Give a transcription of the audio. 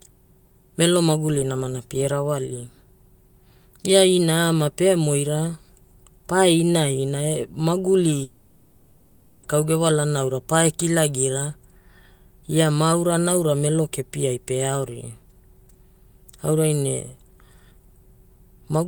Melo maguli namana pia rawali, ia ina ama pe moira pae inaina, maguli rakau ewalana pae kilagira, ia maaura melo kepiai pe aora. Aurai ne